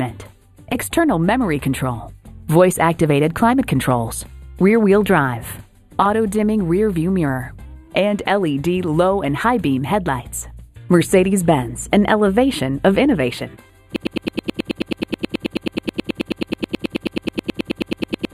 external memory control, voice activated climate controls, rear-wheel drive, auto-dimming rear-view mirror, and LED low and high beam headlights. Mercedes-Benz, an elevation of innovation.